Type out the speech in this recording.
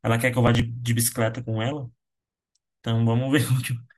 Ela quer que eu vá de, de bicicleta com ela. Então vamos ver como que,